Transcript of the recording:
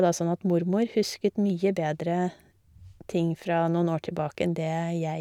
jo da sånn at mormor husket mye bedre ting fra noen år tilbake enn det jeg